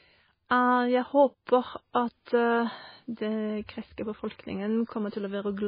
Jeg håper at det greske befolkningen kommer til å være